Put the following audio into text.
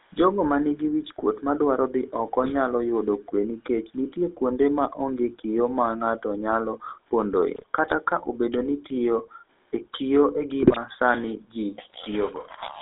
jogo manigi wichkuot madwaro dhi oko nyalo yudo kwe nikech nitie kwonde ma onge kio ma ng'ato nyalo pondoe, kata ka obedo ni tiyo e kio e gima sani ji tiyogo